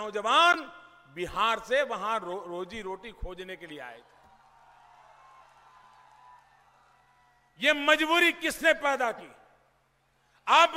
नौजवान बिहार से वहां रो, रोजी रोटी खोजने के लिए आए थे ये मजबूरी किसने पैदा की आप